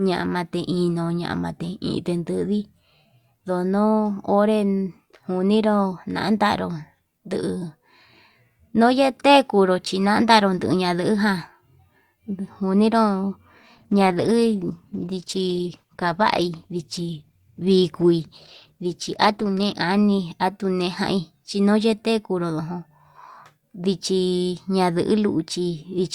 ñamate inuu ñamate inde ndui ndono onre nduninrú nandanro nduu noyete chikunin nandanro nonduña nduján nuninro yandui, dichi kavai ndichi vikui dichi atuye anie atunei nete kuu ndichi nayuu vei luchi